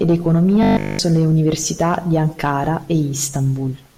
ed economia presso le università di Ankara e Istanbul.